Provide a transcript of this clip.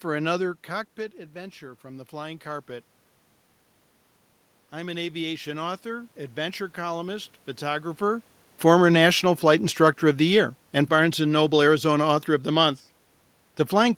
for another cockpit adventure from the flying carpet. I'm an aviation author, adventure columnist, photographer, former National Flight Instructor of the Year, and Barnes & Noble Arizona Author of the Month. The Flying